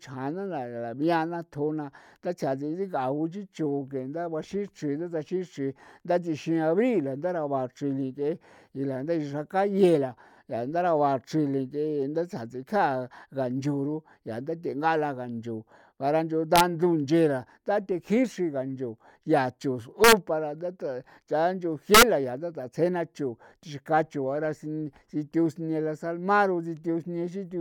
chjana la ja'a na bi'a na tjo sika'o nchin cho ngain nthaba xi chri datsixi'an abriil bara'o bacrii yee xraka nche la bachri yee le nganchu'ru ngaa la ngan yoo dan'do nche ra tekjixi ntha ncho cho soo para chaa ncho ji'e la naa cho sikjaa cho ora sithusine ixin sineurie'ro